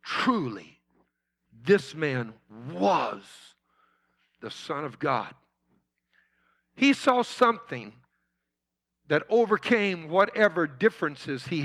Truly, this man was the Son of God. He saw something that overcame whatever differences he